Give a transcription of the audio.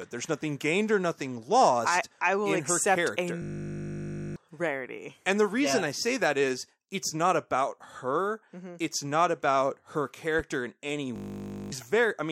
There's nothing gained or nothing lost. I, I will accept a rarity. And the reason yeah. I say that is it's not about her. Mm-hmm. It's not about her character in any She's very I